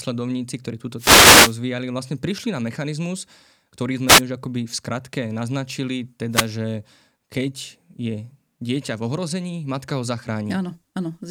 následovníci, ktorí túto teóriu rozvíjali, vlastne prišli na mechanizmus, ktorý sme my už akoby v skratke naznačili, teda, že keď je dieťa v ohrození, matka ho zachráni. Áno, áno.